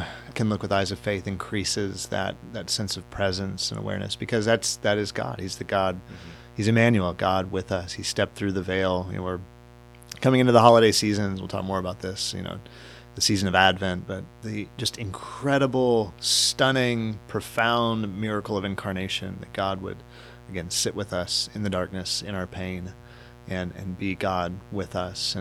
can look with eyes of faith increases that that sense of presence and awareness because that's that is God. He's the God. Mm-hmm. He's Emmanuel, God with us. He stepped through the veil. You know, we're coming into the holiday seasons. We'll talk more about this. You know, the season of Advent, but the just incredible, stunning, profound miracle of incarnation that God would again sit with us in the darkness in our pain and and be God with us